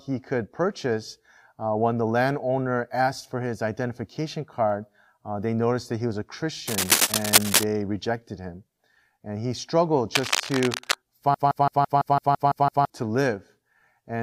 he could purchase, uh, when the landowner asked for his identification card, uh, they noticed that he was a Christian and they rejected him. And he struggled just to to live. And